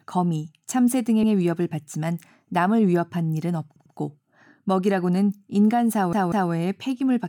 거미, 참새 등의 위협을 받지만 남을 위협한 일은 없고 먹이라고는 인간 사회의 폐기물밖에